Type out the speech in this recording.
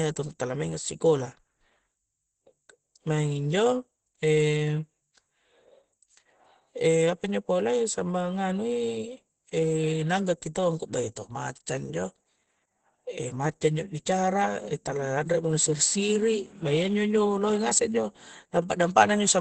iya tentang tala maing a sikola maing injo apanjo pole smang nganui na anggaki taua angkua beih tu macca injo macca injo macca injo akbicara tala anremo nu siri-siri na iya injo-njo lohe ngasek injo dampak-dampak na injo